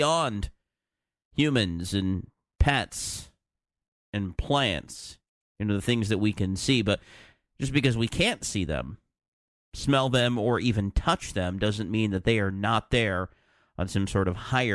beyond humans and pets and plants, you know, the things that we can see. But just because we can't see them, smell them, or even touch them doesn't mean that they are not there on some sort of higher